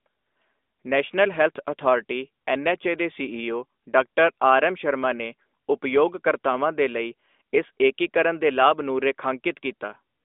National health authority NHA ਦੇ CEO ਡਾ. RM Sharma ਨੇ ਉਪਯੋਗਕਰਤਾਵਾਂ ਦੇ ਲਈ ਇਸ ਏਕੀਕਰਨ ਦੇ ਲਾਭ ਨੂੰ ਰੇਖਾਂਕਿਤ ਕੀਤਾ।